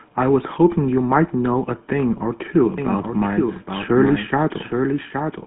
I was hoping you might know a thing or two about my surly shadow?